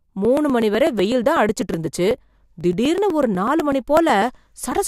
மூணு மணி வரை வெயில் தான் அடிச்சுட்டு இருந்துச்சு, திடிர்னு ஒரு நாலு மணி போல சட